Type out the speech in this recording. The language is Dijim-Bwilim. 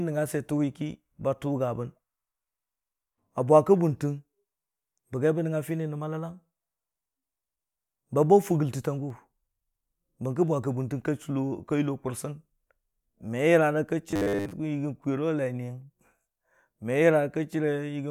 nangnga swiyeta we ki ba tuga ban a bwa ka buntang bagi ba nangnga fini, nan malalang ba bau fugalta gu barki bwa ka buntan ka yulo kursang me yara ka chire yigi kwiyora lai niyang me yara ka chire yiigan